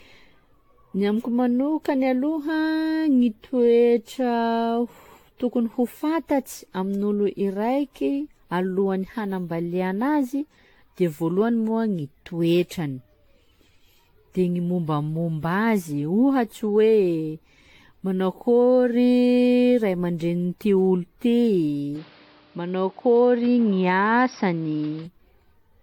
Ny amiko manokany aloha ny toetra f- tokony ho fantatsy amin'olo iraiky alohan'ny hanambaliana azy de voalohany moa ny toetrany, de gny mombamomba azy ohatsy hoe manao akôry ray aman-drenin'ty ôlo ty? Manao akôry gny asany?